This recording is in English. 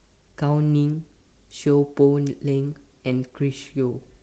Gao Ning Seow Poh Leng and Chris Yeo